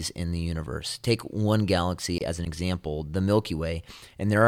in the universe. Take one galaxy as an example, the Milky Way, and there are